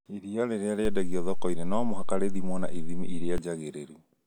Iria rĩrĩa rĩendagio thoko-inĩ no mũhaka rĩthimwo na ithimi iria njagĩrĩru